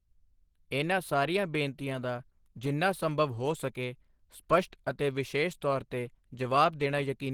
ਇਹਨਾਂ ਸਾਰੀਆਂ ਬੇਨਤੀਆਂ ਦਾ ਜਿੰਨਾ ਸੰਭਵ ਹੋ ਸਕੇ ਸਪਸ਼ਟ ਅਤੇ ਵਿਸ਼ੇਸ਼ ਤੌਰ 'ਤੇ ਜਵਾਬ ਦੇਣਾ ਯਕੀਨੀ